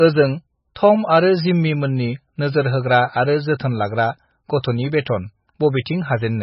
ओजों थम आरो जिम्मि मोननि नोजोर होग्रा आरो जोथोन लाग्रा गथनि बेथन बबेथिं हाजेन्नो